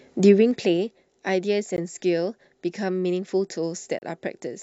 during play ideas and skills become meaningful tools that are practised